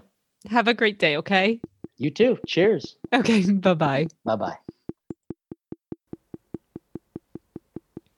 Have a great day, okay? You too. Cheers. Okay, bye bye. Bye bye.